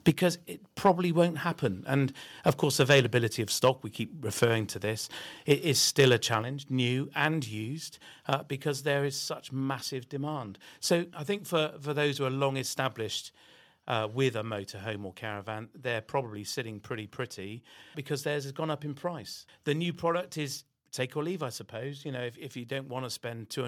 because it probably won't happen. And of course, availability of stock, we keep referring to this, it is still a challenge, new and used, uh, because there is such massive demand. So I think for, for those who are long established, uh, with a motorhome or caravan, they're probably sitting pretty pretty because theirs has gone up in price. The new product is take or leave, I suppose. You know, if, if you don't want to spend two